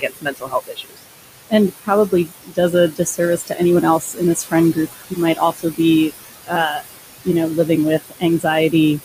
against mental health issues. And probably does a disservice to anyone else in this friend group who might also be, uh, you know, living with anxiety